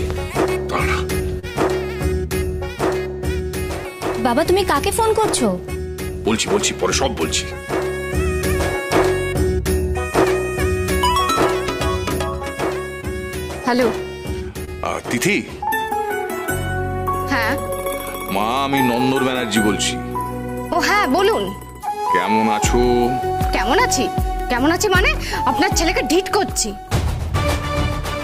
বাবা তুমি কাকে ফোন করছো বলছি বলছি পরে সব বলছি হ্যালো তিথি হ্যাঁ মা আমি নন্দর ব্যানার্জি বলছি ও হ্যাঁ বলুন কেমন আছো কেমন আছি কেমন আছি মানে আপনার ছেলেকে ঢিট করছি